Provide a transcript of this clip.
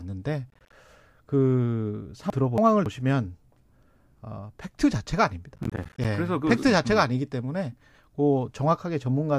내려왔는데 그 상황을 들어보시면 어, 팩트 자체가 아닙니다. 네. 예, 그래서 그, 팩트 자체가 음. 아니기 때문에 고 그 정확하게